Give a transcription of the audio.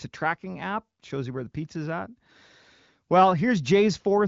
tracking app, shows you where the pizza's at. Well, here's Jay's four